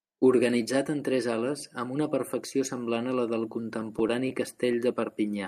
Organitzat en tres ales, amb una perfecció semblant a la del contemporani castell de Perpinyà.